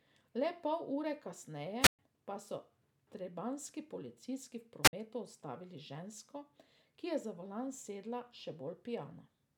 Le pol ure kasneje pa so trebanjski policisti v prometu ustavili žensko, ki je za volan sedla še bolj pijana.